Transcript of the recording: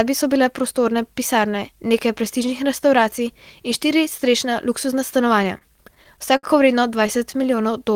so bile prostorne pisarne, nekaj prestižnih restavracij in štiri strešna luksuzna stanovanja, vsako vredno dvajset milijonov